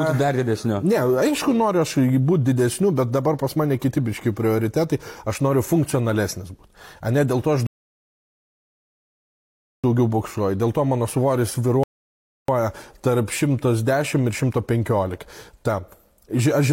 dar didesniu. Ne, aišku, noriu aš būti didesniu, bet dabar pas mane kiti biški prioritetai. Aš noriu funkcionalesnis būti. A ne dėl to aš daugiau boksuoju. Dėl to mano svoris viruoja tarp 110 ir 115. Ta. Aš